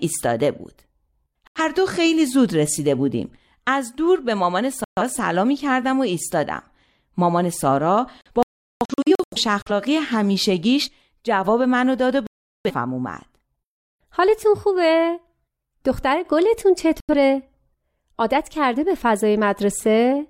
ایستاده بود. هر دو خیلی زود رسیده بودیم. از دور به مامان سارا سلامی کردم و ایستادم. مامان سارا با خوشرویی و خوش اخلاقی همیشگیش جواب منو داد و به طرفم اومد. حالتون خوبه؟ دختر گلتون چطوره؟ عادت کرده به فضای مدرسه؟